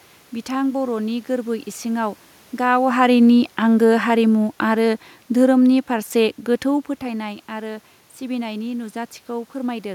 बिथां बरनि गोर्बो इसिङाव गाव हारिनि आंगो हारिमु आरो धोरोमनि फार्से गोथौ फोथायनाय आरो सिबिनायनि नुजाथिखौ फोरमायदों.